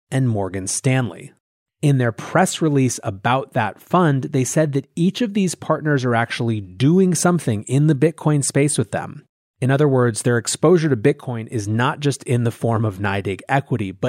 and Morgan Stanley. In their press release about that fund, they said that each of these partners are actually doing something in the Bitcoin space with them. In other words, their exposure to Bitcoin is not just in the form of NYDIG equity, but